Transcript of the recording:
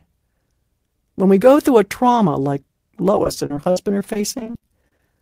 When we go through a trauma like Lois and her husband are facing,